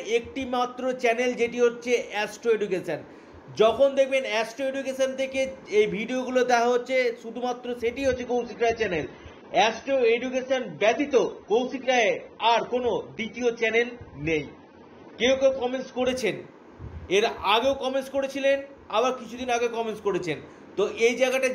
একটি মাত্র চ্যানেল যেটি হচ্ছে অ্যাস্ট্রো এডুকেশান যখন দেখবেন অ্যাস্ট্রো এডুকেশান থেকে এই ভিডিওগুলো দেওয়া হচ্ছে শুধুমাত্র সেটি হচ্ছে Koushik Roy channel astro education ব্যতীত কৌশিক রায়ে আর কোনো দ্বিতীয় চ্যানেল নেই কেউ কেউ কমেন্টস করেছেন এর আগেও কমেন্টস করেছিলেন আবার কিছুদিন আগে কমেন্টস করেছেন তো এই জায়গাটায়